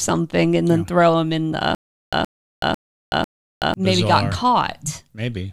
something and then yeah. throw him in the. maybe Bizarre. got caught. Maybe.